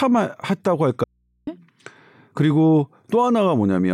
처참했다고 할까요? 그리고 또 하나가 뭐냐면